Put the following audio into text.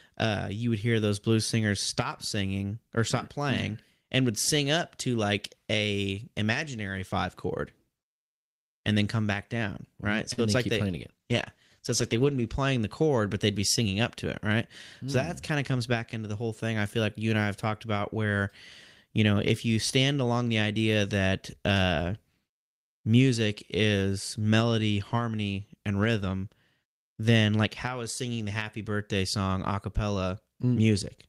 uh, you would hear those blues singers stop singing or stop playing, and would sing up to like a imaginary five chord, and then come back down, right? Mm-hmm. And so it's like they, playing again. Yeah. So it's like they wouldn't be playing the chord, but they'd be singing up to it, right? Mm. So that hmm. kind of comes back into the whole thing. I feel like you and I have talked about where, you know, if you stand along the idea that uh, music is melody, harmony, and rhythm, then like how is singing the happy birthday song a cappella mm. music?